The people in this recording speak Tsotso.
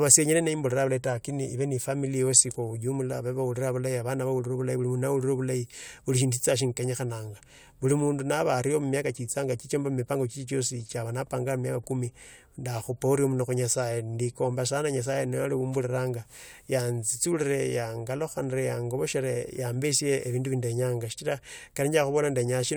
sienyene neburironga bulahi ta lakini ebi ne familia yosi kwa ujumla bahuriraa bulahi abana nibahuriraa bulahi buli shinidu nashienye khananga. Buli mundu nabaa ario mumiaka tsihanga mumipango chichiye hapanganga miaka kumi ndakhakhura orio khunyasaye. Ndaekondbanga sana nyasaye aba niho oburiranga, yatsi sure, yangobeshere yambisiye ebindu bie ndanyanga sihira kali nyara khubola ndienyanga shino